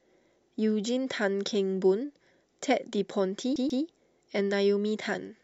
Eugene Tan Kheng Boon Ted De Ponti and Naomi Tan